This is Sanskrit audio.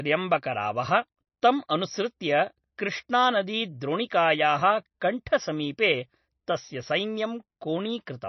त्र्यम्बकरावः तं अनुसृत्य कृष्णानदीद्रोणिकायाः कण्ठसमीपे तस्य सैन्यं कोणीकृतवान्।